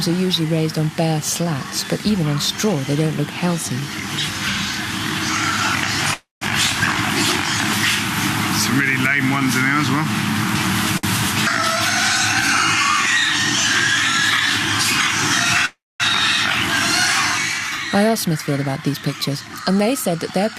are usually raised on bare slats, but even on straw they don't look healthy. Some really lame ones in there as well. I asked Smithfield about these pictures, and they said that their